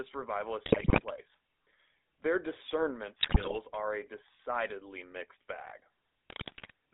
this revival has taken place. Their discernment skills are a decidedly mixed bag.